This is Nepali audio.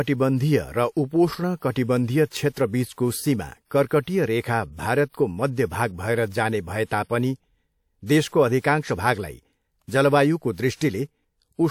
उष्णकटिबन्धीय र उपोष्ण कटिबन्धीय क्षेत्रबिचको सीमा कर्कटीय रेखा भारतको मध्य भाग भएर जाने भए तापनि देशको अधिकांश भागलाई जलवायुको दृष्टिले